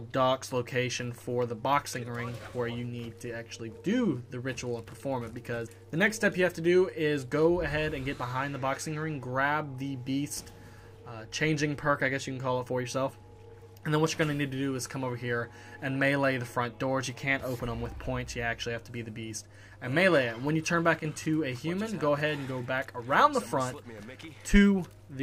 docks location for the boxing ring where you need to actually do the ritual and perform it because the next step you have to do is go ahead and get behind the boxing ring, grab the beast uh, changing perk, I guess you can call it, for yourself. And then what you're going to need to do is come over here and melee the front doors. You can't open them with points. You actually have to be the beast. And melee it. When you turn back into a human, go ahead and go back around the front to the